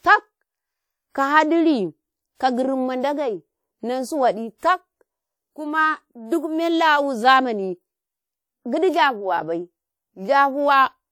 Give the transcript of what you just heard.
tak ka hadaka girimma Ndaga Nnansu waɗi tak, kuma duk men lawu zamani gigdi dahuwabai, dahuwa